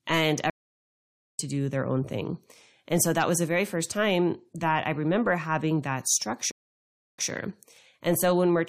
and to do their own thing. And so that was the very first time that I remember having that structure. And so when we're